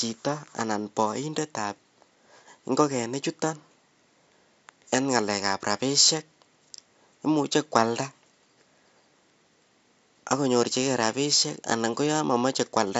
Chito anan baindet ab ingogenik chuton en ngalek ab rabishek imuche kwalda akinyorchigei rabinik koyamamache kwalda